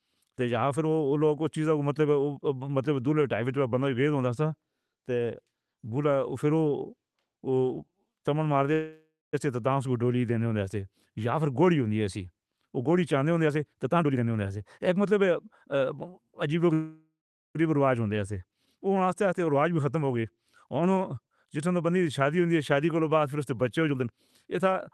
یا پھر او اُن لوگوں کو چیزوں کو مطلب؟ یا پھر او سے مطلب او بھی ختم ہو گئی اونو جیتنے بندی کی شادی ہوتی ہے شادی کرو بعد پھر اُس سے بچے۔ تو